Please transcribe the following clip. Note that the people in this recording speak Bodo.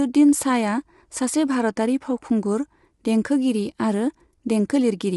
इमादुद्दीन शाहआ सासे भारतारि फावखुंगुर, देंखोगिरि आरो देंखो लिरगिरि।